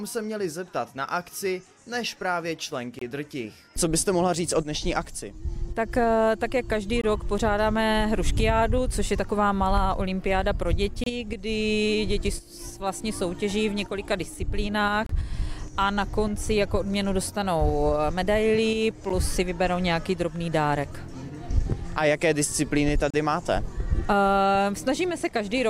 se měli zeptat na akci, než právě členky drtich. Co byste mohla říct o dnešní akci? Tak, eh, tak jak každý rok pořádáme hruškiádu, což je taková malá olympiáda pro děti, kdy děti vlastně soutěží v několika disciplínách a na konci jako odměnu dostanou eh, medaily plus si vyberou nějaký drobný dárek. A jaké disciplíny tady máte? Ehm, snažíme se každý